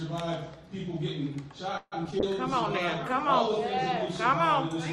survived people getting shot and killed. Come on now. Come on. Yeah. Come on. Thank